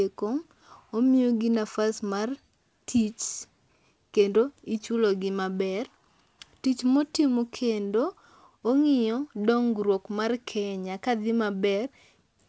omiyogi nafas mar tich kendo ichulogi maber. Tich motimo kendo, ong'iyo dongruok mar Kenya ka dhi maber,